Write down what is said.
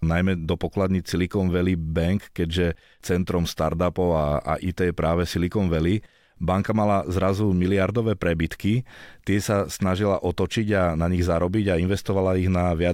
najmä do pokladní Silicon Valley Bank, keďže centrom startupov a, a IT je práve Silicon Valley. Banka mala zrazu miliardové prebytky, tie sa snažila otočiť a na nich zarobiť a investovala ich na viac